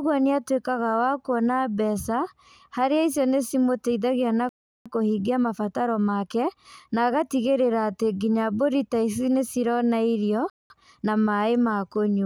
ũguo nĩ atuĩkaga wa kuona mbeca, harĩa icio nĩ cimũteithagia na kũhingia mabataro make, na agatigĩrĩra atĩ nginya mbũri ta ici nĩ cirona irio, na maĩ ma kũnyua.